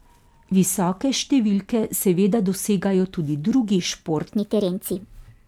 Visoke številke seveda dosegajo tudi drugi športni terenci.